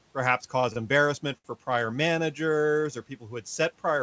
perhaps cause embarrassment for prior managers or people who had set prior